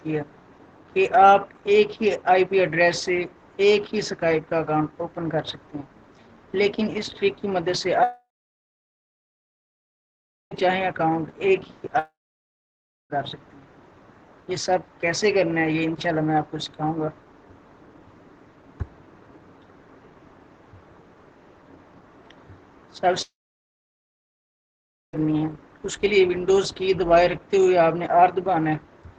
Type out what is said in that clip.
है कि आप एक ही आईपी एड्रेस से एक ही स्काइप का अकाउंट ओपन कर सकते हैं लेकिन इस ट्रिक की मदद से चाहें अकाउंट एक ही कर सकते हैं ये सब कैसे करना है ये इनशाला मैं आपको सिखाऊँगा सबसे करनी है उसके लिए विंडोज़ की दबाए रखते हुए आपने आर दबाना है